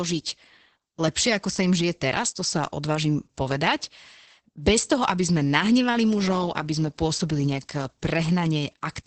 žiť lepšie, ako sa im žije teraz, to sa odvážim povedať. Bez toho, aby sme nahnevali mužov, aby sme pôsobili nejak prehnanie,